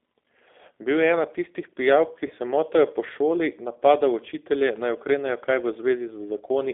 Bil je ena tistih pijavk, ki se motajo po šoli, napadal učitelje, naj ukrenejo kaj v zvezi z zakoni